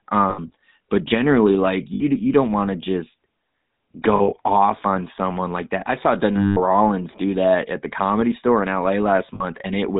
um, but generally, like you you don't want to just go off on someone like that. I saw Donnell Rawlings do that at the comedy store in LA last month, and it was